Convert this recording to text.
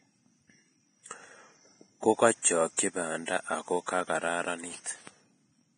Kokochokchi banda ako kararanit